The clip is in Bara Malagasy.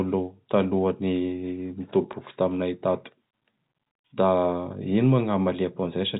talohan'ny nitoboky taminay tato. Da ino moa gn'amaliako an'izay